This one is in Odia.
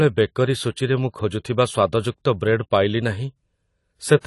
ବେକରୀ ସୂଚୀରେ ମୁଁ ଖୋଜୁଥିବା ସ୍ୱାଦଯୁକ୍ତ ବ୍ରେଡ୍ ପାଇଲି ନାହିଁ,